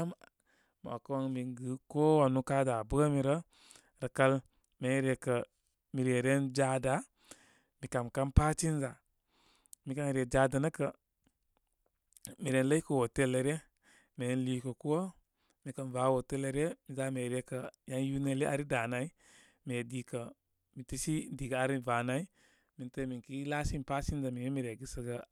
jam. Mə wakəwan min gɨ ko wanú ka dá bə núrə. Rakal mi ren rekə, mi reren jada mi kamkan passenger. Mi kən re jada nə kə, miren ləjkə hotel lə ryə. Miren liikə koo. Mi kən va hotel lə ryə, miza mi rerekə ‘yan unioni ar i danə áy mi didə mi təəsi diga ar mi vanə áy. Mi dəə min kəy laasimi passenger mi bə mina gɨsəgə